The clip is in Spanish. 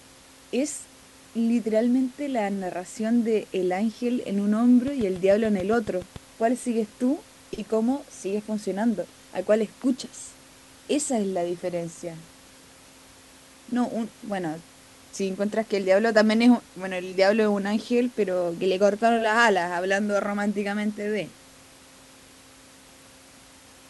Es literalmente la narración de el ángel en un hombro y el diablo en el otro. ¿Cuál sigues tú y cómo sigue funcionando? ¿A cuál escuchas? Esa es la diferencia. No, un, bueno, si encuentras que el diablo también es... un- bueno, el diablo es un ángel, pero que le cortaron las alas, hablando románticamente de...